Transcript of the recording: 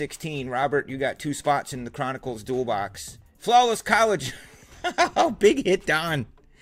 16. Robert, you got two spots in the Chronicles dual box. Flawless college. oh, big hit Don.